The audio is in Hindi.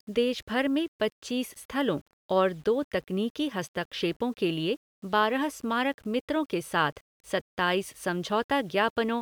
देशभर में पच्चीस स्थलों और दो तकनीकी हस्तक्षेपों के लिए बारह स्मारक मित्रों के साथ सत्ताइस समझौता ज्ञापनों